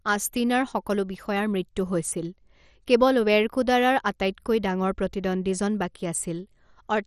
আষ্টিনাৰ সকলো বিষয়াৰ মৃত্যু হৈছিল, কেৱল ৱেৰকুদাৰাৰ আটাইতকৈ ডাঙৰ প্ৰতিদ্বন্দীজন বাকী আছিল,